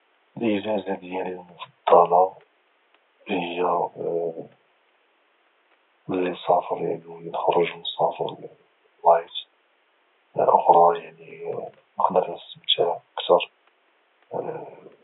الاجازه ديالي المفضله هي من اللي مسافر يعني نخرج ونسافر البلايص اخرى يعني نقدر نستمتع اكثر من